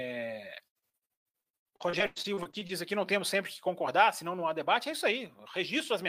É, Rogério Silva aqui diz aqui: não temos sempre que concordar, senão não há debate. É isso aí. Registro as